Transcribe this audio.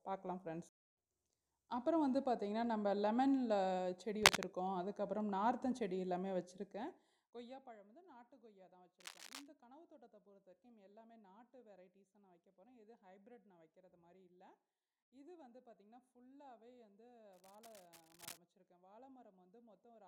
பார்க்கலாம் ஃப்ரெண்ட்ஸ் அப்புறம் வந்து பார்த்திங்கன்னா நம்ம லெமனில் செடி வச்சுருக்கோம் அதுக்கப்புறம் நார்த்தன் செடி எல்லாமே வச்சுருக்கேன் கொய்யா பழம் வந்து நாட்டு கொய்யா தான் வச்சுருக்கோம் இந்த கனவு தோட்டத்தை பொறுத்த வரைக்கும் எல்லாமே நாட்டு வெரைட்டிஸாக நான் வைக்க போகிறேன் எது ஹைப்ரிட் நான் வைக்கிறது மாதிரி இல்லை இது வந்து பார்த்திங்கன்னா ஃபுல்லாகவே வந்து வாழை மரம் வச்சுருக்கேன் வாழை மரம் வந்து மொத்தம் ஒரு